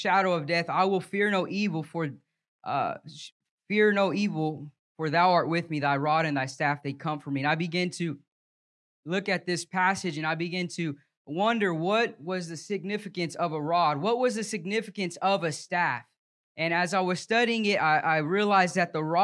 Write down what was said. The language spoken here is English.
shadow of death, I will fear no evil, for uh, fear no evil, for thou art with me, thy rod and thy staff, they comfort me. And I begin to look at this passage and I begin to wonder what was the significance of a rod? What was the significance of a staff? And as I was studying it, I, I realized that the